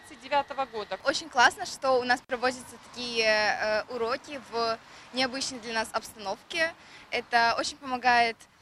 1939 года? Очень классно, что у нас проводятся такие э, уроки в необычной для нас обстановке. Это очень помогает